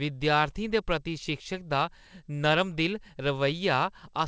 विद्यार्थियें दे प्रति शिक्षक दा नरमदिल रवैया